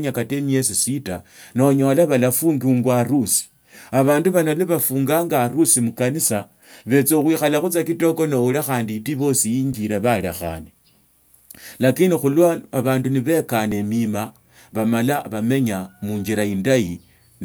kala emesi sita noonyala balafungungwa harusi abandu bano lwa barunganga harusi mukanisa betsa khukhalakho kidogo nekhane oura divorse iinjire balekhane lakini khulwa abandu nibekhane emiima bamala bamenya munjira indahi